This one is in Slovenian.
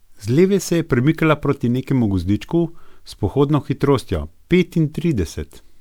Z leve se je premikala proti nekemu gozdičku s pohodno hitrostjo petintrideset.